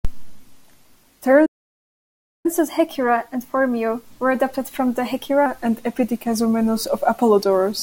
Terence's "Hecyra" and "Phormio" were adapted from the "Hekyra" and "Epidikazomenos" of Apollodorus.